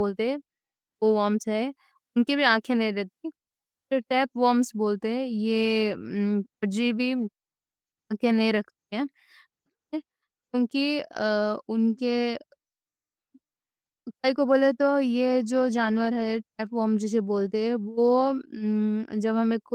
بولتے ہیں، وہ بھی آنکھیں نہیں رہتی۔ تو ٹیپ ورمز بولتے ہیں، وہ بھی آنکھیں نہیں رکھتے ہیں، کی ان کے وہ سائیڈ کوں بولے تو یہ جو جانور ہیں۔ جب ہمیں